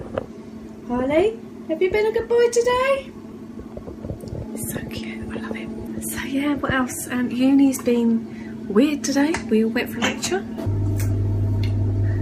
Harley, have you been a good boy today? So cute, I love him. So yeah, what else? Um, uni's been weird today. We all went for a lecture.